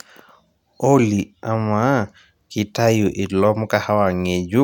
olly amaa kitayu ilo mkahawa ng'ejuk